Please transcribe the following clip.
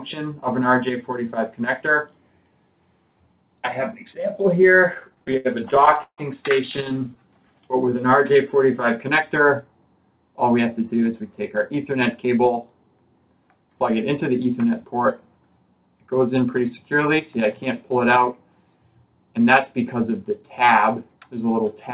function of an RJ45 connector. I have an example here. We have a docking station, but with an RJ45 connector, all we have to do is we take our Ethernet cable, plug it into the Ethernet port. It goes in pretty securely. See, I can't pull it out and that's because of the tab. There's a little